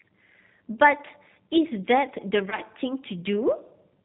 but is that the right thing to do